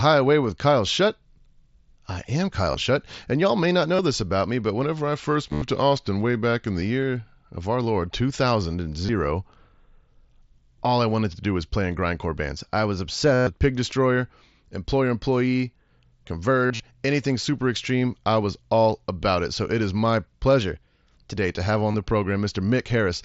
highway with Kyle Shutt. I am Kyle Shutt, and y'all may not know this about me, but whenever I first moved to Austin way back in the year of our Lord 2000, all I wanted to do was play in grindcore bands. I was obsessed with Pig Destroyer, Employer Employee, Converge, anything super extreme. I was all about it. So it is my pleasure today to have on the program Mr. Mick Harris,